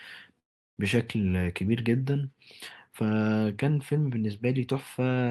بشكل آه، كبير جدا فكان فيلم بالنسبة لي تحفة